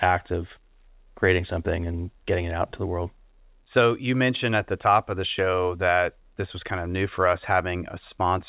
act of creating something and getting it out to the world. So you mentioned at the top of the show that this was kind of new for us having a sponsored